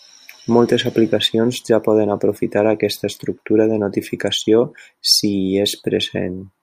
Moltes aplicacions ja poden aprofitar aquesta estructura de notificació si hi és present.